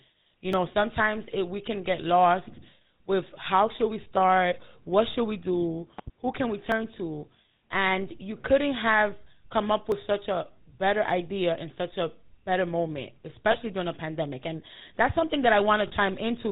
You know, sometimes it, we can get lost with how should we start? What should we do? Who can we turn to? And you couldn't have come up with such a better idea in such a better moment, especially during a pandemic. And that's something that I want to chime into